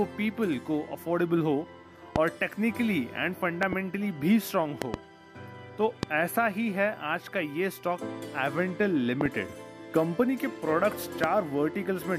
people को affordable हो और टेक्निकली एंड फंडामेंटली भी स्ट्रांग हो तो ऐसा ही है आज का ये स्टॉक एवेंटल लिमिटेड कंपनी के प्रोडक्ट्स चार वर्टिकल्स में